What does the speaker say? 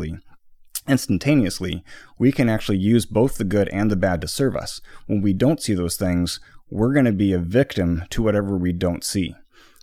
instantaneously, we can actually use both the good and the bad to serve us. When we don't see those things, we're going to be a victim to whatever we don't see.